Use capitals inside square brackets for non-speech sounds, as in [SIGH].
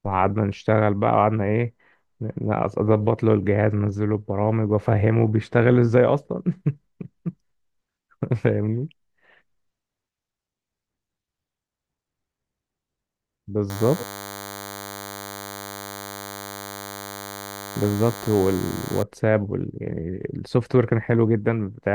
وقعدنا نشتغل بقى وقعدنا ايه ن- اظبط له الجهاز انزله البرامج وافهمه بيشتغل ازاي اصلا [LAUGHS] فاهمني بالظبط بالظبط والواتساب وال... يعني السوفت وير كان حلو جدا بتاعه